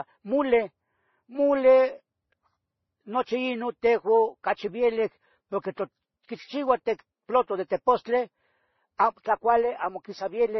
mule, mule noche inun tehoun. cachi vielic, porque tlo ticchivah tec, ploto de tepostle, tla,. tlacuale amo quisa vielec,